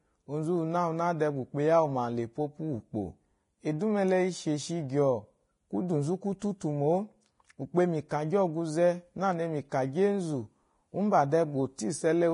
onzuuwuna uwuna de ba uyuwa ma la pwa opu ukpo eduma ele esheshi gyo kuduzu ku tutumo, te uyi me gagyi ɔzunze te ayi mu gagyi